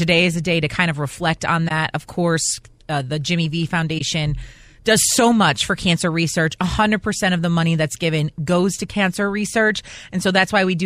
today is a day to kind of reflect on that. Of course, uh, the Jimmy V Foundation does so much for cancer research. 100% of the money that's given goes to cancer research. And so that's why we do